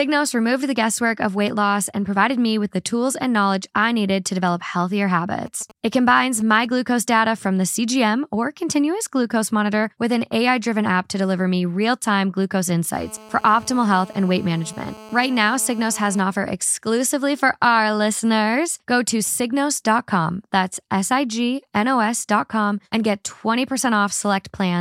Signos removed the guesswork of weight loss and provided me with the tools and knowledge I needed to develop healthier habits. It combines my glucose data from the CGM or continuous glucose monitor with an AI driven app to deliver me real time glucose insights for optimal health and weight management. Right now, Signos has an offer exclusively for our listeners. Go to signos.com, that's S I G N O S.com, and get 20% off select plans